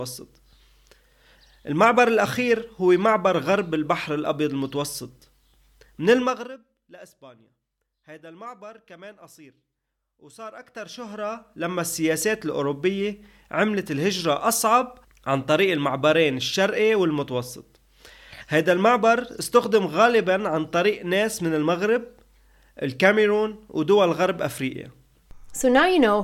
المعبر الأخير هو معبر غرب البحر الأبيض المتوسط من المغرب لإسبانيا هذا المعبر كمان قصير وصار أكثر شهرة لما السياسات الأوروبية عملت الهجرة أصعب عن طريق المعبرين الشرقي والمتوسط هذا المعبر استخدم غالبا عن طريق ناس من المغرب الكاميرون ودول غرب أفريقيا So now you know